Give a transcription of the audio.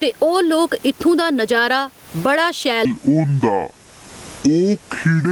तो ओह् लोक इत्थूं दा नजारा बड़ा शैल होंदा ओह् खिड़े